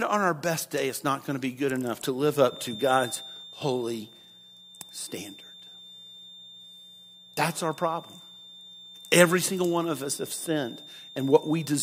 on our best day, it's not going to be good enough to live up to God's holy standard. That's our problem. Every single one of us have sinned, and what we